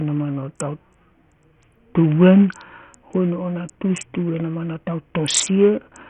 o manot ao tuwen, huenu o matus tuwen o manot ao tosia,